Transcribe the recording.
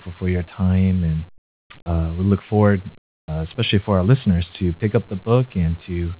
for your time. And uh, we look forward, uh, especially for our listeners, to pick up the book and to